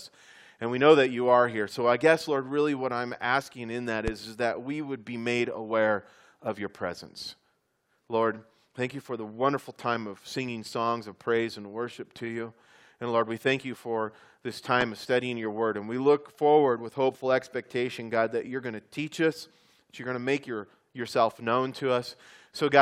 and we know that you are here. So I guess, Lord, really what I'm asking in that is, is that we would be made aware of your presence. Lord, thank you for the wonderful time of singing songs of praise and worship to you. And Lord, we thank you for this time of studying your word. And we look forward with hopeful expectation, God, that you're going to teach us, that you're going to make your yourself known to us. So, God,